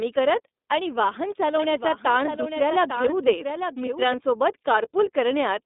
करत आणि वाहन चालवण्याचा ताण दुसऱ्याला घेऊ देत, मित्रांसोबत कारपूल करण्यात